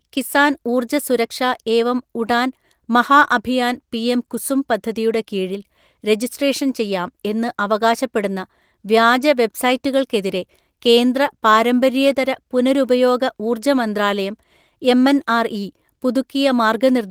Kisan Urja Suraksha evam Utthan Mahabhiyan PM KUSUM പദ്ധതിയുടെ കീഴിൽ registration ചെയ്യാം എന്ന് അവകാശപ്പെടുന്ന വ്യാജ വെബ്സൈറ്റുകൾക്കെതിരെ കേന്ദ്ര പാരമ്പര്യേതര പുനരുപയോഗ ഊർജമന്ത്രാലയം എംഎൻആർഇ പുതുക്കിയ മാർഗനിർദേശം